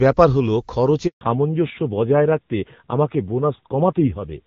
ব্যাপার হল, খরচে সামঞ্জস্য বজায় রাখতে আমাকে বোনাস কমাতেই হবে।